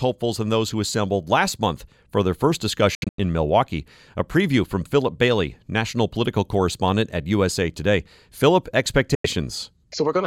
hopefuls than those who assembled last month for their first discussion in Milwaukee. A preview from Phillip Bailey, national political correspondent at USA Today. Phillip, expectations. So we're going to